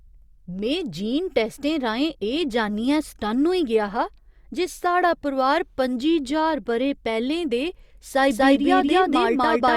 में जीन टैस्टें राहें एह् जानियै सटन्न होई गेआ हा जे साढ़ा परोआर पं'जी ज्हार ब'रे पैह्‌लें दे साइबेरिया दे माल्टा बाय